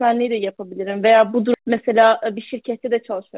de yapabilirim. Veya bu mesela e, bir şirkette de çalışabilirim.